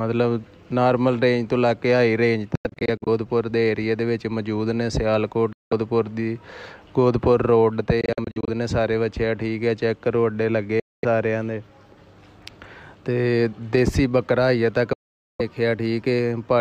ਮਤਲਬ normal range ਤੋਂ ਲੈ ਕੇ ਹਾਈ ਰੇਂਜ ਤੱਕ ਇਹ ਗੋਦਪੁਰ ਦੇ ਏਰੀਆ ਦੇ ਵਿੱਚ ਮੌਜੂਦ ਨੇ ਸਿਆਲਕੋਟ ਗੋਦਪੁਰ ਦੀ ਗੋਦਪੁਰ ਰੋਡ ਤੇ ਇਹ ਮੌਜੂਦ ਨੇ ਸਾਰੇ ਬੱਚੇ ਆ ਠੀਕ ਹੈ ਚੈੱਕ ਕਰੋ ਅੱਡੇ ਲੱਗੇ ਸਾਰਿਆਂ ਦੇ ਤੇ ਦੇਸੀ ਬੱਕਰਾ ਹਜੇ ਤੱਕ ਵੇਖਿਆ ਠੀਕ ਹੈ ਪਹਾੜੀ